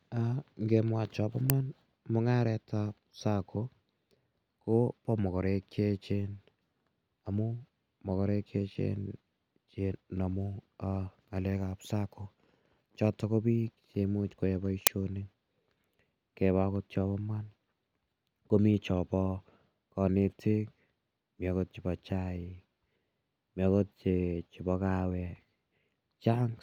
Kemwaa Chamba Iman ko mungaret ab Sacco Koba magarek cheyechen amun magarek cheyechen chenamu ngalek ab Sacco choton ko bik koyae Baishonik keba okot Chamba Iman Komi Chamba kanetik mi akot chebo chaik mi akot chebo kawek Chang